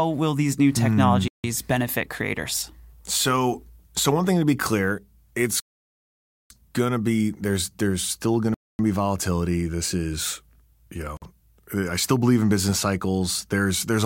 will these new hmm. technologies mm. benefit creators? So, so one thing to be clear, it's going to be there's there's still going to be volatility. This is you know I still believe in business cycles. There's there's